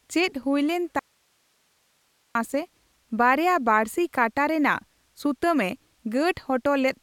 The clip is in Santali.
ᱪᱮᱫ ᱦᱩᱭᱞᱮᱱ ᱢᱟᱥᱮ ᱾ᱵᱟᱨᱭᱟ ᱵᱟᱬᱥᱤ ᱠᱟᱱᱴᱟ ᱨᱮᱱᱟᱜ ᱥᱩᱛᱟᱹᱢ ᱮ ᱜᱟᱸᱴ ᱦᱚᱴᱚ ᱞᱮᱫ